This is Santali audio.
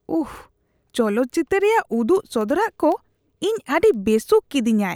ᱩᱦᱦᱦ ! ᱪᱚᱞᱚᱛ ᱪᱤᱛᱟᱹᱨ ᱨᱮᱭᱟᱜ ᱩᱫᱩᱜ ᱥᱚᱫᱚᱨᱟᱜ ᱠᱚ ᱤᱧ ᱟᱹᱰᱤ ᱵᱮᱥᱩᱠᱷ ᱠᱤᱫᱤᱧᱟᱭ